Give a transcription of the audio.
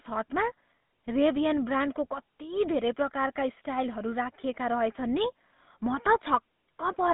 हटमा Ray Ban ब्रान्डको कति धेरै प्रकारका स्टाइलहरू राखिएका रहेछन् नि? म त छक्क परेँ।